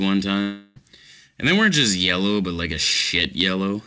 one time. And they weren't just yellow, but like a shit yellow.